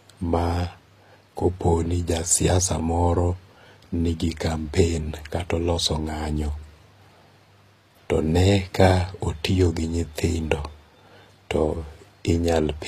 ma koponi ja siasa moro nigi kampen kata oloso nga'nyo to one ka otiyo gi nyithindo to inyal